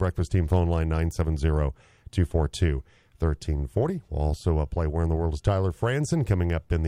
Breakfast Team phone line 970 242 1340. We'll also uh, play Where in the World is Tyler Franson coming up in